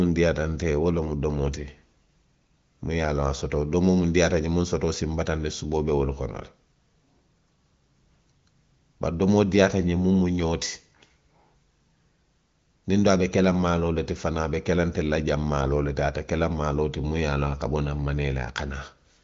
miŋ diiyaata nte ye wo lemu doo ti domoo ti. miŋ ye a loŋ a sotoo, domoo miŋ diiyaata nňe muŋ sotoo si nbataandi, suboo be wolu le kono le. Bari domoo diiyaata nňe miŋ mu ňoo ti, niŋ duŋ a be ke la maaloo le ti fanaŋ, a be ntelu jaŋ maaloo le ti, ate ke la maaloo ti muŋ ye a loŋ a ka bo naŋ manee le a ka naa.